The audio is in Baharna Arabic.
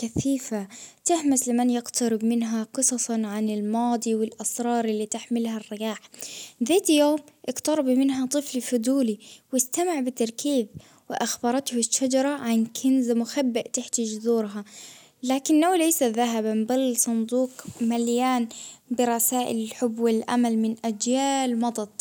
كثيفة تهمس لمن يقترب منها قصص عن الماضي ،والأسرار اللي تحملها الرياح، ذات يوم إقترب منها طفل فضولي ،وأستمع بتركيز وأخبرته الشجرة عن كنز مخبأ تحت جذورها، لكنة ليس ذهبا، بل صندوق مليان برسائل الحب والأمل من أجيال مضت.